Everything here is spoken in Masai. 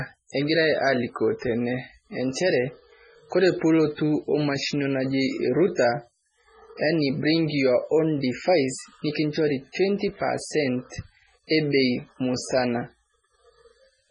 egirae alikoo tene, inchere ore pilotu oo mashini naji router, yaani bring your own divice nikinjori 20% ee bei musana.